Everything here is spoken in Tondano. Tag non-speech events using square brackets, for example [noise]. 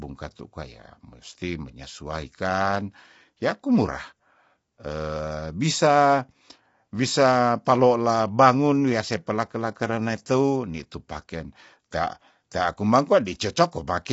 katu kwa yah musti menyesuaikan yaku murah [hesitation] bisa wisa palola bangun wia se pela kela kerenei teu nitu pakean tea tea kuman ndi cocok wopake